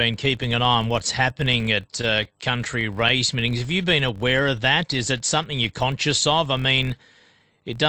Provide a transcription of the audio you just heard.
been keeping an eye on what's happening at uh, country race meetings. Have you been aware of that? Is it something you're conscious of? I mean, it does